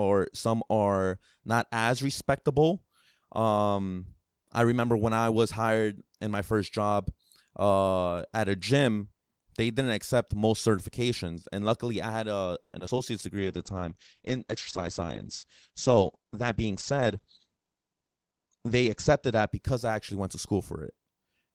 or some are not as respectable. Um, I remember when I was hired in my first job uh, at a gym, they didn't accept most certifications. And luckily, I had a, uh, an associate's degree at the time in exercise science. So, that being said, they accepted that because I actually went to school for it.